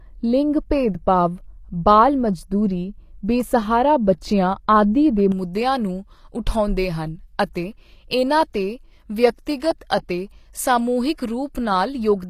ਲਿੰਗਗ ਭੇਦਭਾਵ ਬਾਲ ਮਜ਼ਦੂਰੀ ਬੇਸਹਾਰਾ ਬੱਚਿਆਂ ਆਦਿ ਦੇ ਮੁੱਦਿਆਂ ਨੂੰ ਉਠਾਉਂਦੇ ਹਨ ਅਤੇ ਇਨਾਂ ਤੇ ਵਿਅਕਤੀਗਤ ਅਤੇ ਸਮੂਹਿਕ ਰੂਪ ਨਾਲ ਯੋਗਦਾਨ